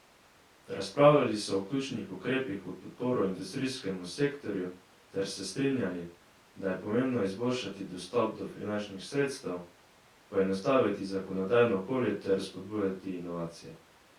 Razpravljali so o ključnih ukrepih v podporo industrijskemu sektorju ter se strinjali, da je pomembno izboljšati dostop do finančnih sredstev, poenostaviti zakonodajno okolje ter spodbujati inovacije.